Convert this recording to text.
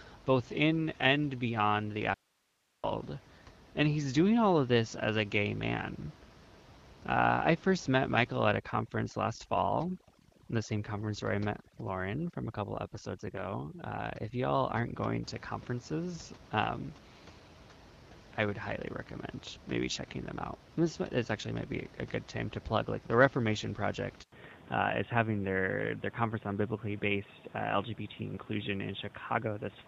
both in and beyond the world. And he's doing all of this as a gay man. Uh, I first met Michael at a conference last fall, the same conference where I met Lauren from a couple episodes ago. Uh, if y'all aren't going to conferences, um, I would highly recommend maybe checking them out. This this actually might be a good time to plug. Like the Reformation Project uh, is having their their conference on biblically based uh, LGBT inclusion in Chicago this